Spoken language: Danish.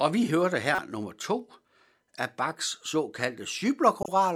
og vi hørte her nummer to af Bachs såkaldte cyblerkoraller,